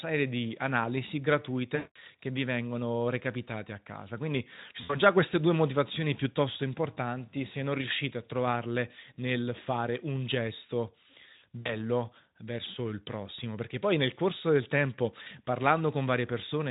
serie di analisi gratuite che vi vengono vengono a casa. Quindi ci già queste due motivazioni piuttosto importanti se non riuscite a trovarle nel fare un gesto bello verso il prossimo, perché poi nel corso del tempo, parlando con varie persone,